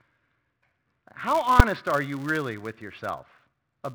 How honest are you really with yourself, about